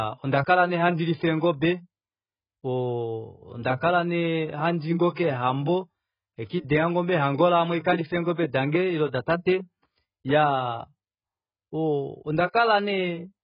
ondakala nee handi lifa eengobe oo ondakala handii ngoo kehambo haikalifa eengobe dange ile datate iyaa oo ondakala nee